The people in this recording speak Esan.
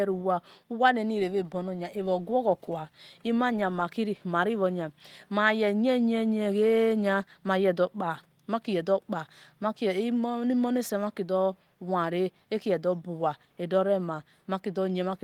ayarewa uwaiinni revbinona avoguova imanimoriana maye yin yin yin makiredopa imo nasema kidu were akiredu buwa aduroma makidyn maki